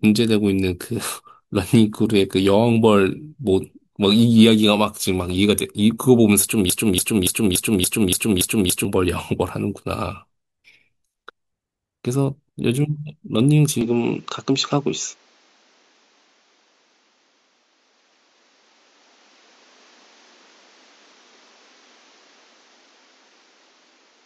문제되고 있는 그 러닝크루의 그 여왕벌 뭐막이 이야기가 막 지금 막 이해가 돼. 이 그거 보면서 좀 여왕벌 여왕벌 하는구나. 그래서 요즘 러닝 지금 가끔씩 하고 있어.